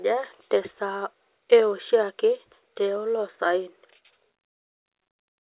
te saa ee oshiake te oloosayen